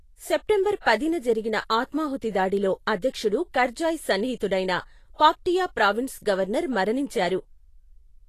September పదిన జరిగిన ఆత్మాహుతి దాడిలో అధ్యక్షుడు కర్జాయ్ సన్నిహితుడైన, పాక్టియా ప్రావిన్స్ గవర్నర్ మరణించారు.